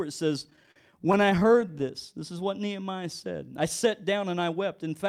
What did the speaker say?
it says, when I heard this, this is what Nehemiah said I sat down and I wept. In